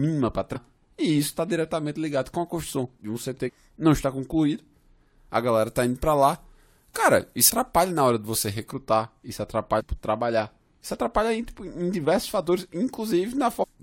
mínima para treinar. E isso está diretamente ligado com a construção de um CT não está concluído. A galera tá indo para lá. Cara, isso atrapalha na hora de você recrutar, isso atrapalha tipo, trabalhar. Isso atrapalha em, tipo, em diversos fatores, inclusive na forma